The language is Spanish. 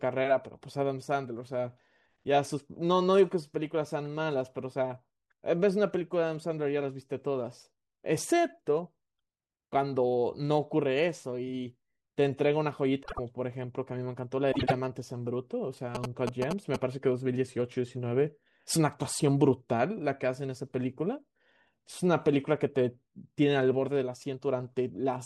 carrera, pero pues Adam Sandler, o sea, ya sus, no, no digo que sus películas sean malas, pero o sea, eh, ves una película de Adam Sandler y ya las viste todas, excepto cuando no ocurre eso y te entrega una joyita como por ejemplo que a mí me encantó la de Diamantes en Bruto, o sea, Uncut Gems, me parece que dos mil dieciocho diecinueve es una actuación brutal la que hace en esa película. Es una película que te tiene al borde del asiento durante las